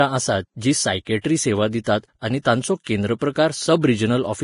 आसात जीं सायकॅट्री सेवा दितात आनी तांचो केंद्र प्रकार सब रिजनल